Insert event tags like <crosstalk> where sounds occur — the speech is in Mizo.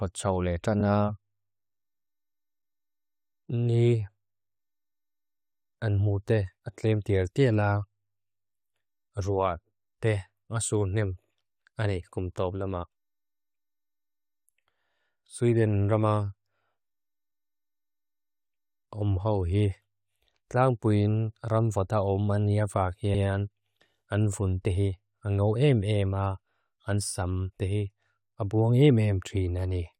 vatthau le trana. <hesitation> Ni anmute atlem tir tela <hesitation> ruat teh asurnim. <hesitation> Aneak, kum top lama. <hesitation> Suidhen rama <hesitation> omhau hi. <hesitation> Tlangbwin ram vatthau maniafak hean anfun teh. Ngo em em a ansam teh. Abuong em em trinane.